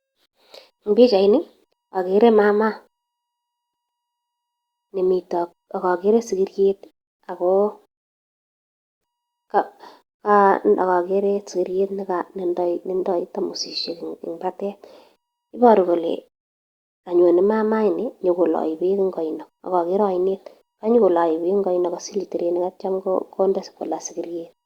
En pichaini ogere maama nemiten ak ogere sigiriet netido tomosishek en batai. Iboru kole kanyone maama ini konyokoloe beek en oinet. Ak ogere oinet. Ak nyo koloe beek en oinet kosile terneik ak kityo konde kolaa sigiryet.